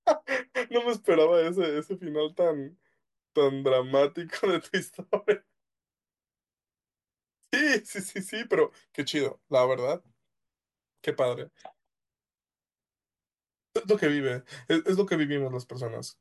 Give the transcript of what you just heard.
No me esperaba ese, ese final tan, tan dramático de tu historia. Sí, sí, sí, sí, pero qué chido, la verdad. Qué padre. Es lo que vive, es, es lo que vivimos las personas